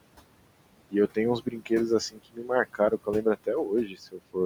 E eu tenho uns brinquedos assim que me marcaram, que eu lembro até hoje, se eu for